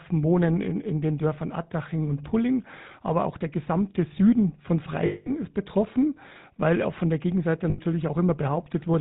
wohnen, in, in den Dörfern Attaching und Pulling. Aber auch der gesamte Süden von Freising ist betroffen, weil auch von der Gegenseite natürlich auch immer behauptet